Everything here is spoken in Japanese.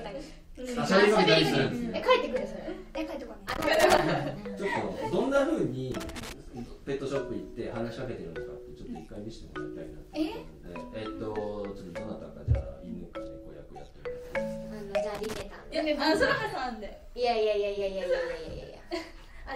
たり喋りかけたりするんですたんでいやあそらはさんでいやいやいやいやいやいやいやいや